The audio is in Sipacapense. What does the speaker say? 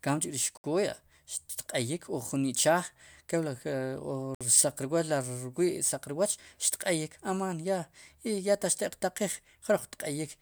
emkamb'io ch'ri xkoya' xtq'eyik o jun ichaaj kepli rsaq rwooch. rwi' saq rwooch xtq'eyik amaam ya taq xti'qtaqiij jroq xtq'eyik